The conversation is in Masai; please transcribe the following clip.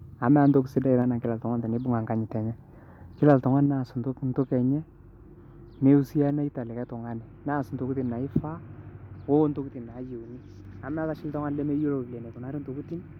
amuu meetae entoki eetipat enaa oltung'ani loibung' enkanyit eenye kila oltung'ani neibung' enkanyit eenye nias intokitin nayieuni. Amuu meeta oshi oltung'ani lemeyiolo eneikunari intokitin.